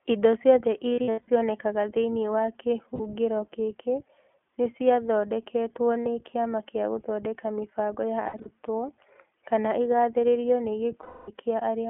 Indo ciothe iria cionekaga thĩinĩ wa kĩhũngĩro gĩkĩ nĩ ciathondeketwo nĩ Kĩama gĩa Gũthondeka Mĩbango ya Arutwo kana igathĩrĩrio nĩ gĩkundi kĩa arĩa